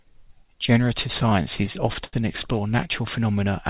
Generative sciences often explore natural phenomena